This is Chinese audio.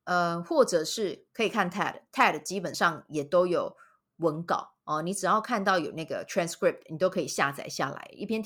呃，或者是可以看 TED，TED 基本上也都有文稿。哦，你只要看到有那个 transcript，你都可以下载下来，一边